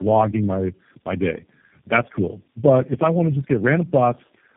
logging my my day. That's cool. But if I want to just get random thoughts,